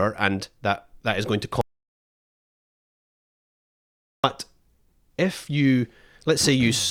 and that that is going to compound But if you let's say you